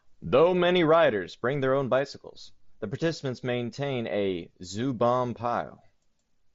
Though many riders bring their own bicycles, the participants maintain a "Zoobomb pile".